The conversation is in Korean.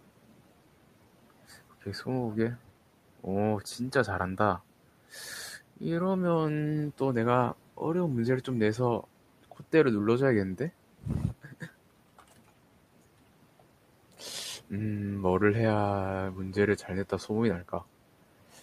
오케이, 스무고개. 오, 진짜 잘한다. 이러면 또 내가 어려운 문제를 좀 내서 콧대를 눌러줘야겠는데? 음, 뭐를 해야 문제를 잘 냈다 소문이 날까?